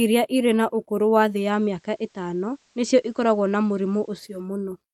iria irĩ na ũkũrũ wa thĩ ya mĩaka ĩtano nĩcio ikoragwo na mũrimũ ũcio mũno